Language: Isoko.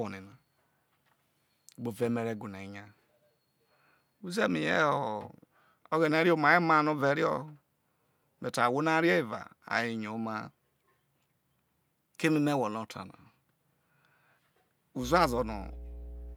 obonana bove me re gine nya uzeme rie ho oghene rie omai ma vere but ahwo no arie eva ai yoma. Keme me gwolo ta na uzuazo no